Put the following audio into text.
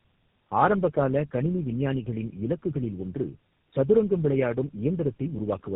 ஆரம்பகால கணினி விஞ்ஞானிகளின் இலக்குகளில் ஒன்று சதுரங்கம் விளையாடும் இயந்திரத்தை உருவாக்குவதாகும்.